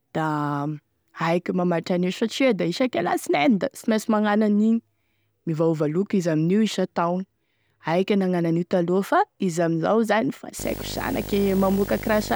da haiko e mamatotry an'io satria da isaky e lasinainy da tsy maintsy manao an'igny, miovaova loko izy amin'io isan-taogny, haiko e nagnano io taloha fa izy amizao zany fa sy haiko sh anaky e mamoaky akoraha